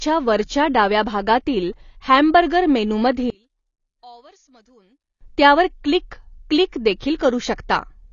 वरच्या डाव्या भागातील हॅमबर्गर मेनूमधील 'ऑवर्स'मधुन त्यावर क्लिक क्लिकदेखिल करू शकता.